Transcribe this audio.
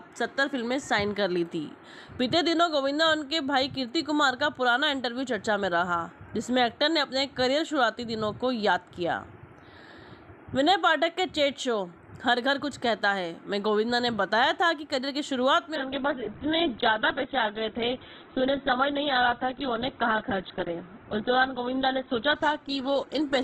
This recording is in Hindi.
सत्तर फिल्में साइन कर ली थी बीते दिनों गोविंदा उनके भाई कीर्ति कुमार का पुराना इंटरव्यू चर्चा में रहा जिसमें एक्टर ने अपने करियर शुरुआती दिनों को याद किया विनय पाठक के चेट शो हर घर कुछ कहता है मैं गोविंदा ने बताया था कि करियर की शुरुआत में उनके पास इतने ज़्यादा पैसे आ गए थे कि उन्हें समझ नहीं आ रहा था कि उन्हें कहाँ खर्च करें उस दौरान गोविंदा ने सोचा था कि वो इन पैसों